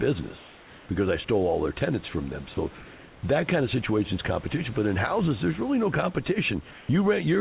business because I stole all their tenants from them. So that kind of situation is competition. But in houses, there's really no competition. You rent yours,